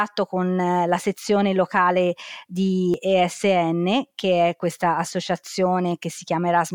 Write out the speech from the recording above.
con eh, la sezione locale di ESN, che è questa associazione che si chiama Erasmus